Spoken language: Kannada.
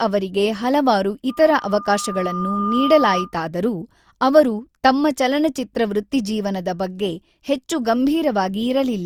ಅವರಿಗೆ ಹಲವಾರು ಇತರ ಅವಕಾಶಗಳನ್ನು ನೀಡಲಾಯಿತಾದರೂ, ಅವರು ತಮ್ಮ ಚಲನಚಿತ್ರ ವೃತ್ತಿಜೀವನದ ಬಗ್ಗೆ ಹೆಚ್ಚು ಗಂಭೀರವಾಗಿ ಇರಲಿಲ್ಲ.